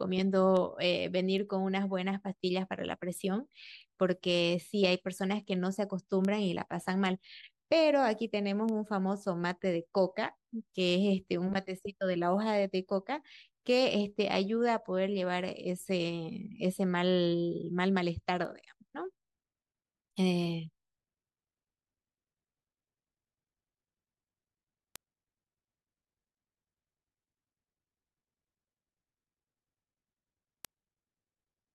recomiendo eh, venir con unas buenas pastillas para la presión, porque sí hay personas que no se acostumbran y la pasan mal. Pero aquí tenemos un famoso mate de coca, que es este, un matecito de la hoja de de coca que este, ayuda a poder llevar ese, ese mal, mal malestar, digamos, ¿no? Eh,